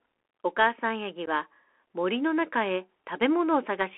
お母さんヤギは森の中へ食べ物を探し